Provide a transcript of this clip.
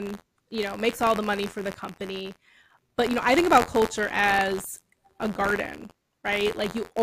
you know makes all the money for the company but you know i think about culture as a garden right like you